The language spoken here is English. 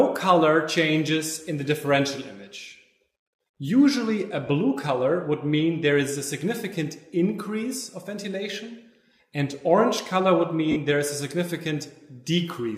color changes in the differential image. Usually a blue color would mean there is a significant increase of ventilation and orange color would mean there is a significant decrease